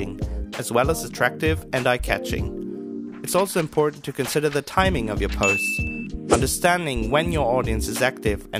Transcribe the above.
as well as attractive and eye catching. It's also important to consider the timing of your posts. Understanding when your audience is active